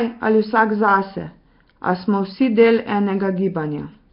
ali vsak zase, a smo vsi del enega gibanja.